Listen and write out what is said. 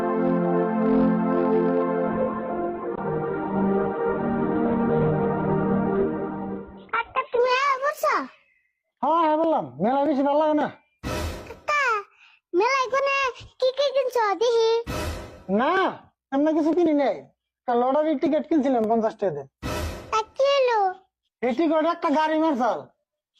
হ্যাঁ বললাম মেলা বেশি ভালো না কি কি না আমরা কিছু কিনি একটা টিকিট কিনছিলাম একটা গাড়ি মার্শাল